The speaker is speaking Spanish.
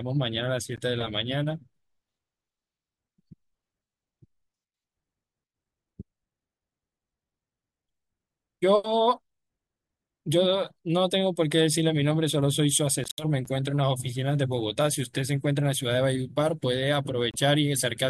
mañana a las 7 de la mañana. Yo Yo no tengo por qué decirle mi nombre, solo soy su asesor. Me encuentro en las oficinas de Bogotá. Si usted se encuentra en la ciudad de Valledupar, puede aprovechar y acercarse